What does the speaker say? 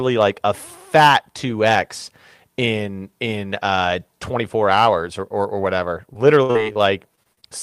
like a fat 2x in in uh 24 hours or, or, or whatever. Literally like